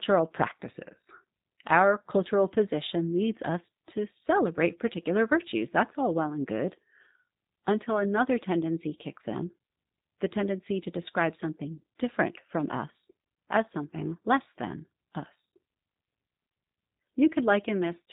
cultural practices. Our cultural position leads us to celebrate particular virtues. That's all well and good. Until another tendency kicks in the tendency to describe something different from us as something less than us. You could liken this